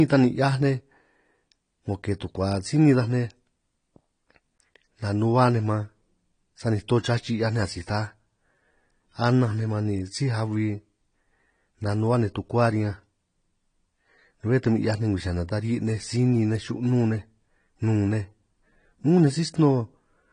ta ni 'hiaj nej 'ngo ke tukua sinin taj nej, nanuhuá nej man sani to chachij 'hiaj nej asij ta, ananj nej man sij ahui ni nanuhuá nej tukuá riñanj bé ta min 'hiaj nej ngwii chana ta ri' nej sinin nej xu'nun nun nej, únj nej sí sno'o